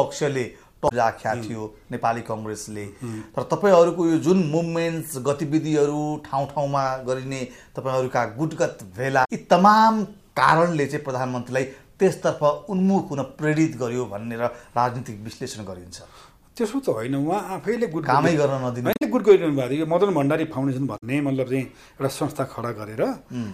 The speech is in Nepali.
प्रतिपक्षले गरिराखेका थियो नेपाली कङ्ग्रेसले तर तपाईँहरूको यो जुन मुभमेन्ट्स गतिविधिहरू ठाउँ ठाउँमा गरिने तपाईँहरूका गुटगत भेला यी तमाम कारणले चाहिँ प्रधानमन्त्रीलाई त्यसतर्फ उन्मुख हुन प्रेरित गर्यो भनेर राजनीतिक विश्लेषण गरिन्छ त्यसो त होइन उहाँ आफैले गुड कामै गर्न नदिनु गुड गरिरहनु भएको थियो यो मदन भण्डारी फाउन्डेसन भन्ने मतलब चाहिँ एउटा संस्था खडा गरेर